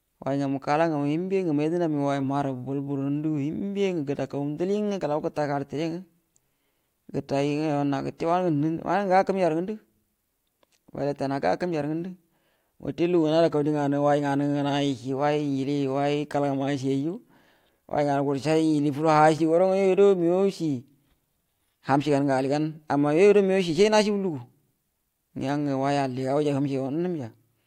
Way ngamu hiembe ngamu yedənami, way mahar buru burundum hiembe ngə gəda kau ndielina ngwə gəkə gərə təre gətay ngwə wanə ngə gəga kəmja rə ngəndu balle tana gəga kəmja rə ngandu wute lugu nada kau way nganu wute lugu nada kau way nganu dien ganə njilie way kalgəmacieyyu, way nganə gurəcəay njilie fuloha cie məgəaw cie ham ciegan gə aligan, amma yuo yu guəro maeagaucie sai yaciebu lugu, ngə ngə way alli wujay hum cəaga nhemja,